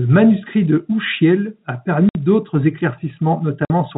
manuscrit de Houshiel a permis d'autres éclaircissements, notamment sur